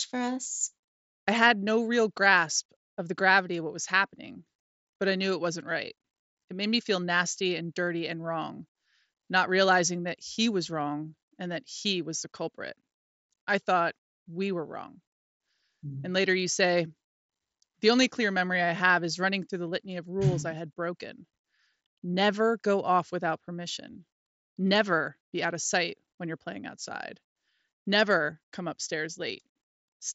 for us? I had no real grasp of the gravity of what was happening, but I knew it wasn't right. It made me feel nasty and dirty and wrong not realizing that he was wrong and that he was the culprit. I thought we were wrong. Mm-hmm. And later you say, the only clear memory I have is running through the litany of rules I had broken. Never go off without permission. Never be out of sight when you're playing outside. Never come upstairs late. Stay